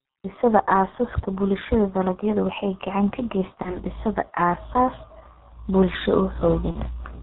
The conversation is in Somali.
Dhisida Aasaaska Bulshada Dalagyadu waxay gacan ka geystaan ??dhisidda aasaas bulsho oo xooggan.